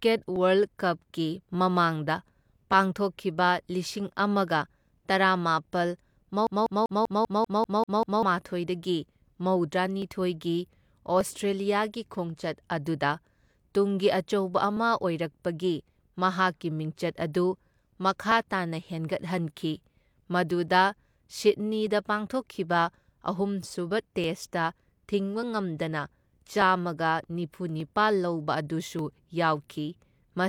world ꯀꯞꯀꯤ ꯃꯃꯥꯡꯗ ꯄꯥꯡꯊꯣꯛꯈꯤꯕ ꯂꯤꯁꯤꯡ ꯑꯃꯒ ꯇꯔꯥꯃꯥꯄꯜ ꯃꯧꯗ꯭ꯔꯥꯃꯥꯊꯣꯢꯗꯒꯤ ꯃꯧꯗ꯭ꯔꯥꯅꯤꯊꯣꯢꯒꯤ ꯑꯣꯁꯇ꯭ꯔꯦꯂ꯭ꯌꯥꯒꯤ ꯈꯣꯡꯆꯠ ꯑꯗꯨꯗ ꯇꯨꯡꯒꯤ ꯑꯆꯧꯕ ꯑꯃ ꯑꯣꯏꯔꯛꯄꯒꯤ ꯃꯍꯥꯛꯀꯤ ꯃꯤꯡꯆꯠ ꯑꯗꯨ ꯃꯈꯥ ꯇꯥꯅ ꯍꯦꯟꯒꯠꯍꯟꯈꯤ, ꯃꯗꯨꯗ ꯁꯤꯗꯅꯤꯗ ꯄꯥꯡꯊꯣꯛꯈꯤꯕ ꯑꯍꯨꯝꯁꯨꯕ ꯇꯦꯁꯠꯇ ꯊꯤꯡꯕꯉꯝꯗꯅ ꯆꯥꯝꯃꯒ ꯅꯤꯐꯨꯅꯤꯄꯥꯜ ꯂꯧꯕ ꯑꯗꯨꯁꯨ ꯌꯥꯎꯈꯤ, ꯃꯁꯤꯅ